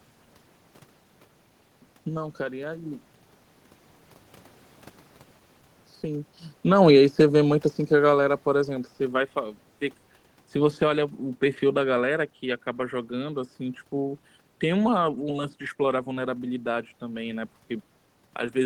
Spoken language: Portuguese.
Não, cara, e aí, sim. Não, e aí você vê muito assim que a galera, por exemplo, você vai. fa- ver- Se você olha o perfil da galera que acaba jogando, assim, tipo, tem uma, um lance de explorar vulnerabilidade também, né? Porque às vezes